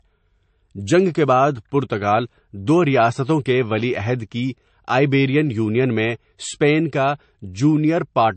جنگ کے بعد پرتگال دو ریاستوں کے ولی عہد کی آئبیرین یونین میں اسپین کا جونیئر پارٹنر